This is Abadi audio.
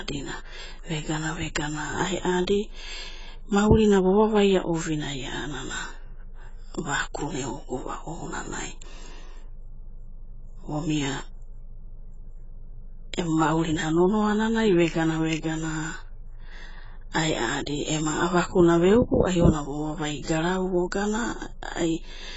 a'adina, vakuna eoguva ounanai, vomia emu maurina nonoa'nanai, vegana vegana aeadi ema a'avakuna veogu i onina vovavai garau ai